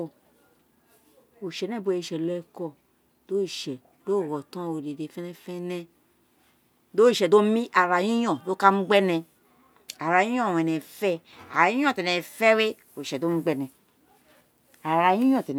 o, oritse nebuwe owun rese oleko di oritse di o gho oton ro dede fenefene, di oritse di o mu ara yi yon owun ene fee, era yiyon ti ene fe we oritse di o mu gbe ene arayi yon ti ene